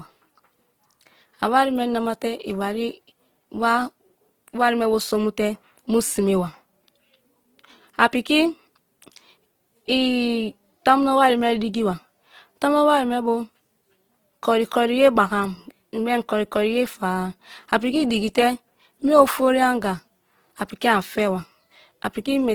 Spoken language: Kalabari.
wa wari me bu so̠mute̠ mu sime ba, a piki tamuno wari me digiba, tamuno wari mebu kori kori ye bakam ibem kori koriye fa-a a piki digi te mie ofori anga a piki ani feba, a piki imi